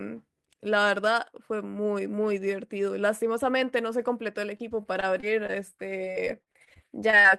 mm, la verdad fue muy, muy divertido. Lastimosamente no se completó el equipo para abrir este ya